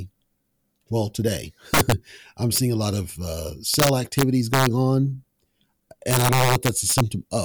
well today. I'm seeing a lot of uh, sell activities going on, and I don't know what that's a symptom of,